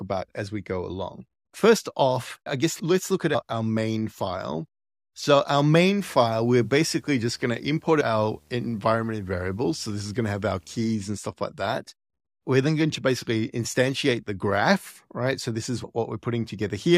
about as we go along. First off, I guess let's look at our main file. So our main file, we're basically just going to import our environment variables. So this is going to have our keys and stuff like that we're then going to basically instantiate the graph, right? So this is what we're putting together here.